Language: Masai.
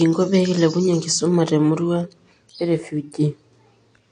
kinko pee kilepunyie enkisuma toomurua e refugii?